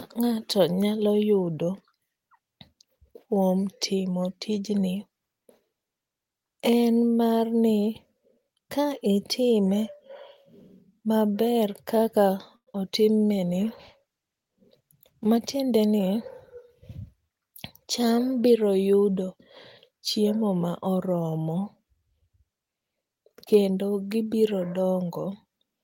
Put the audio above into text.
ng'ato nyalo yudo kuom timo tijni en mar ni ka itimo maber kaka otimeni matiendeni cham biro yudo chiemo ma oromo kendo gibiro dongo